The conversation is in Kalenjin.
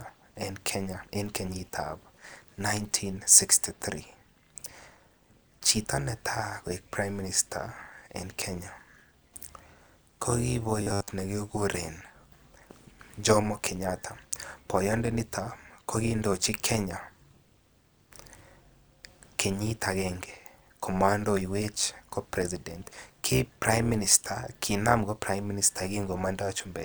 en kenyitab 1963 chito netai koik prime minister en Kenya ki boyot nekikuren jomo kenyatta boyondonito ko ki indochi Kenya kenyit agenge kotom koik president ki inam ko prime minister ki ko mondoi chumbek